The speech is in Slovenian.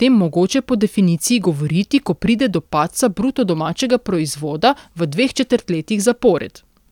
medtem mogoče po definiciji govoriti, ko pride do padca bruto domačega proizvoda v dveh četrtletjih zapored.